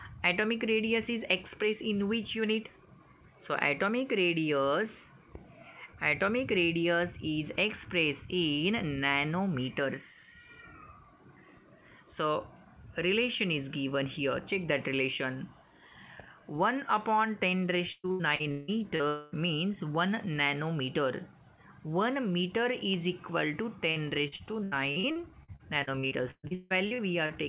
atomic radius is expressed in which unit? So atomic radius atomic radius is expressed in nanometers. So relation is given here. Check that relation. 1 upon 10 raised to 9 meter means 1 nanometer. 1 meter is equal to 10 raised to 9 nanometer so this value we are